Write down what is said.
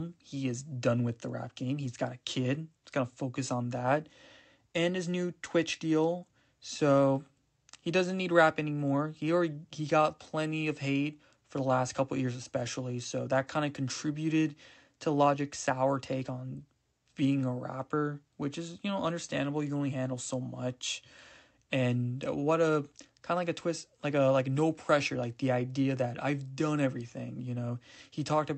He is done with the rap game. He's got a kid. He's gonna focus on that. And his new Twitch deal. So he doesn't need rap anymore. He already he got plenty of hate for the last couple years especially. So that kind of contributed to Logic's sour take on being a rapper, which is, you know, understandable. You only handle so much. And what a kind of like a twist like a like no pressure like the idea that i've done everything you know he talked